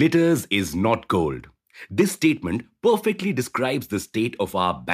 glitters is not gold. This statement perfectly describes the state of our